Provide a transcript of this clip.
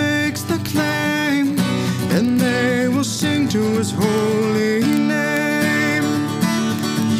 makes the claim, and they will sing to his holy name.